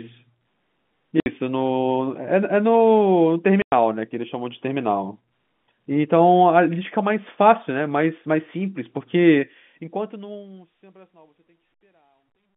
Isso. Isso, no, é, é no, no terminal, né? Que eles chamam de terminal. Então a lista fica mais fácil, né? Mais, mais simples, porque enquanto num sistema operacional você tem que esperar um tempo